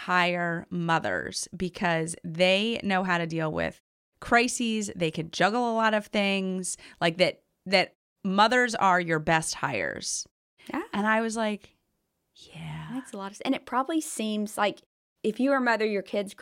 hire mothers because they know how to deal with crises. They can juggle a lot of things. Like that that mothers are your best hires. Yeah. And I was like, yeah. makes a lot of sense. And it probably seems like if you're a mother, your kids